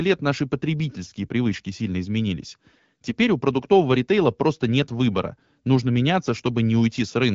лет наши потребительские привычки сильно изменились. Теперь у продуктового ритейла просто нет выбора. Нужно меняться, чтобы не уйти с рынка.